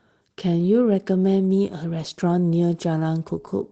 can you recommend me a restaurant near Jalan Chorak